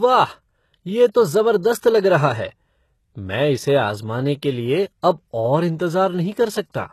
वाह, यह तो ज़बरदस्त लग रहा है! मैं इसे आज़माने के लिए अब और इंतज़ार नहीं कर सकता।